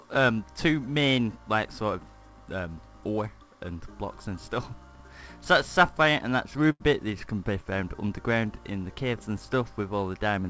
um, two main like sort of um, ore and blocks and stuff. So that's sapphire and that's ruby. These can be found underground in the caves and stuff with all the diamonds